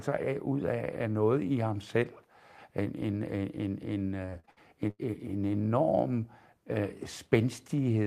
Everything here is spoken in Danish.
af, ud af, af noget i ham selv, en, en, en, øh, en, en, en enorm øh, spændstighed,